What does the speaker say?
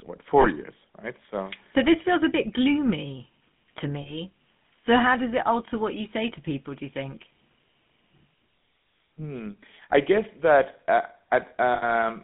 what 4 years right so so this feels a bit gloomy to me. So, how does it alter what you say to people, do you think? Hmm. I guess that. Uh, at, um,